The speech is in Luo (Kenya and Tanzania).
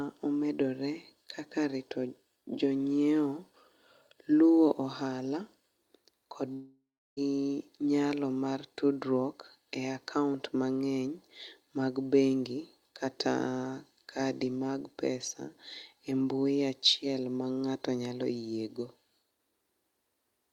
omedore kaka rito jonyiewo, luwo ohala kod nyalo mar tudruok e akaont mang'eny mag bengi kata kadi mag pesa e mbui achiel ma ng'ato nyalo yiego.